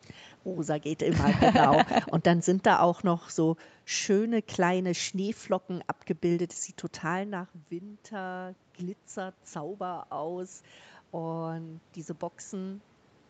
Rosa geht immer, genau. und dann sind da auch noch so schöne kleine Schneeflocken abgebildet. Das sieht total nach Winter, Glitzer, Zauber aus. Und diese Boxen